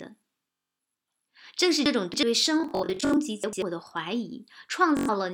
的。正是这种对生活的终极结果的怀疑，创造了